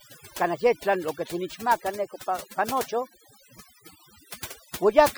en lo que nechmaca pa nochan uo ya